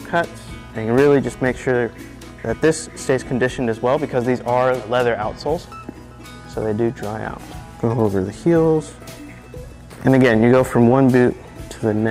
cuts and really just make sure that this stays conditioned as well because these are leather outsoles, so they do dry out. Go over the heels, and again, you go from one boot to the